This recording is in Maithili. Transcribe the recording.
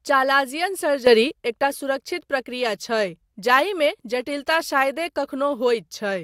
चालाज़ियन सर्जरी एकटा सुरक्षित प्रक्रिया छै जाहिमे जटिलता शायदे कखनो होइत छै।